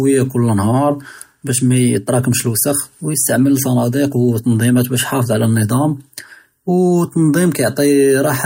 שְׁוַיַא כֻּל נְהַאר בַּאש מַא יִתְרַאכַּמְש אֶלְוּסְכּ וְיִסְתַעְמַל צּוּנְדּוּק וְתַנְזִימַאת בַּאש יְחַאפְּظ עַל אֶלְנִּזָּאם וְתַנְזִים יְעְטִי רָּחַה